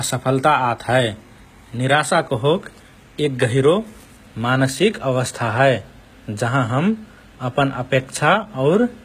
असफलता आत हए । निराशा कहोक एक गहिरो मानसिक अवस्था हए, जहाँ हम अपन अपेक्षा और